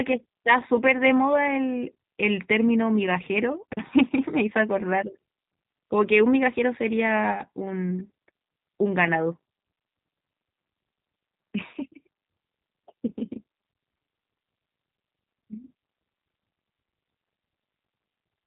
que está súper de moda el, el término migajero, me hizo acordar, como que un migajero sería un, un ganado.